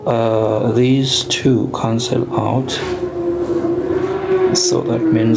uh, these two cancel out so that means